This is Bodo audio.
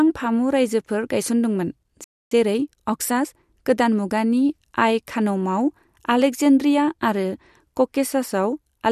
फामु रायजोफोर गायसनदोंमोन, जेरै अक्सास, गोदान मुगानि आइ खानौमआव आलेक्जेन्ड्रिया आरो क'केशासआव